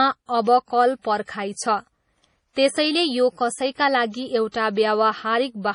अब कल पर्खाइ छ, त्यसैले यो कसैका लागि एउटा व्यावहारिक